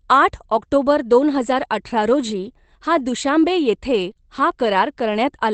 आठ ऑक्टोबर दोन हजार अठरा रोजी हा दुशान्बे येथे हा करार करण्यात